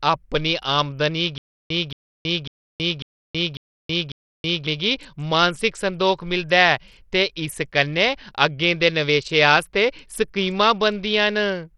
अपनी आमदनी मिगी मानसिक संदोख मिलदा ऐ ते इस कन्नै अग्गें दे नवेशें आस्तै स्कीमां बनदियां न।